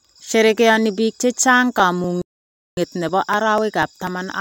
Sherekeoni biik che chang kamung'e ne bo arawekab taman ak oeng.